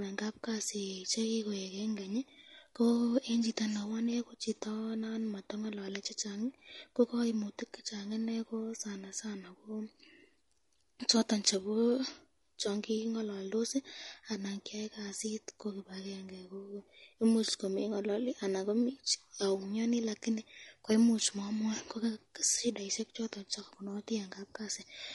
eng kapkasi chekikoek eng Keny, ko choton chebo chekingalaldos,